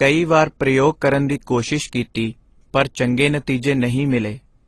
ਕਈ ਵਾਰ ਪ੍ਰਯੋਗ ਕਰਨ ਦੀ ਕੋਸ਼ਿਸ਼ ਕੀਤੀ ਪਰ ਚੰਗੇ ਨਤੀਜੇ ਨਹੀਂ ਮਿਲੇ।